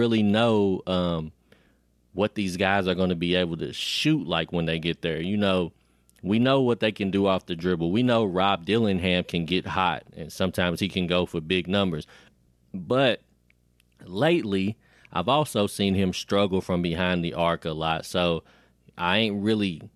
really know um, what these guys are going to be able to shoot like when they get there. You know, we know what they can do off the dribble. We know Rob Dillingham can get hot, and sometimes he can go for big numbers. But lately, I've also seen him struggle from behind the arc a lot. So I ain't really